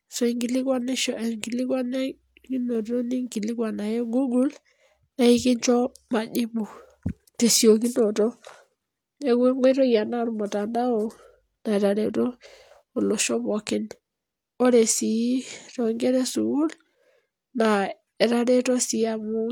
ashu iyou ninkilikwanishore ninkilikwan ake google, naa kincho majibu tesiokinoto. Neaku enkoitoi ena olmutandao natareto olosho pookin. Ore sii toonkera e sukuul, naa elo ii